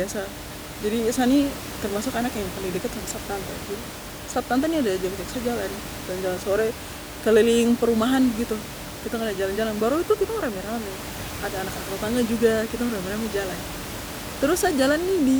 biasa jadi sa ini termasuk anak yang paling dekat sama sap tanta sap tanta nih ada ajak ajak sa jalan jalan jalan sore keliling perumahan begitu baru itu kitong rame rame ada anak anak tetangga juga kitong rame rame jalan trus sa jalan nih di